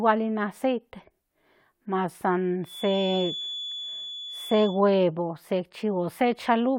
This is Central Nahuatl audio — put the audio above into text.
igual in aceite mas san se huevo hikchihua se chalupa